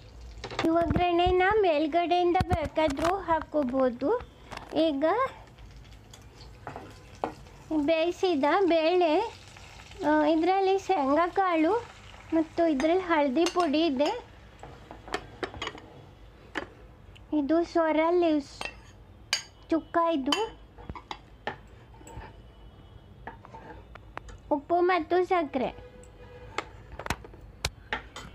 ಒಗ್ಗರಣೆನ ಮೇಲ್ಗಡೆಯಿಂದ ಬೇಕಾದರೂ ಹಾಕೋಬೋದು ಈಗ ಬೇಯಿಸಿದ ಬೇಳೆ ಇದರಲ್ಲಿ ಶೇಂಗಾಕಾಳು ಮತ್ತು ಇದರಲ್ಲಿ ಹಳದಿ ಪುಡಿ ಇದೆ ಇದು ಸೊರ ಲೀವ್ಸ್ ಚುಕ್ಕ ಇದು ಉಪ್ಪು ಮತ್ತು ಸಕ್ಕರೆ